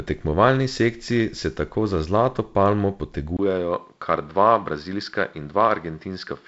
tekmovalni sekciji se tako za zlato palmo potegujejo kar dva brazilska in dva argentinska